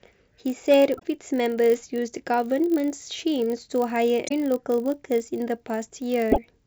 he said of its members used government to hire train local workers in the past year